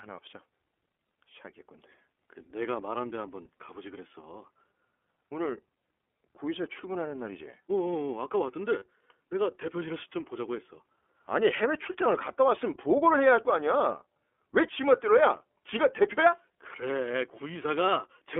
하나 없어. 사기꾼들. 그 내가 말한 데 한번 가보지 그랬어. 오늘 구이사 출근하는 날이지? 어, 어, 어, 아까 왔던데 내가 대표실에서 좀 보자고 했어. 아니 해외 출장을 갔다 왔으면 보고를 해야 할 거 아니야. 왜 지멋대로야? 지가 대표야? 그래 구이사가